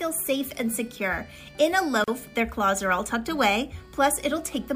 feel safe and secure. In a loaf, their claws are all tucked away, plus it'll take them